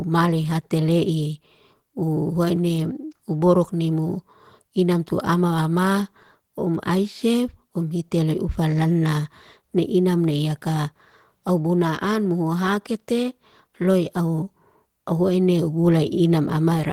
umale hatele'i, uu waine uborok nimu. Inam tu amam wama, um aisef um hitualoy ufalal'na. Ne inam ne yaka, aubona an muhuhakete, loy au ho ene ubulai. Inam aman